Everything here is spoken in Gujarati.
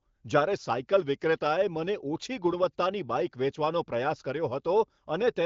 જ્યારે સાયકલ વિક્રેતાએ મને ઓછી ગુણવત્તાની બાઈક વેચવાનો પ્રયાસ કર્યો હતો અને